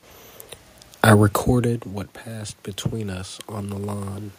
I recorded what passed between us on the lawn.